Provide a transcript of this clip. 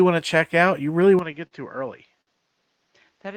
want to check out, you really want to get to early. That is true.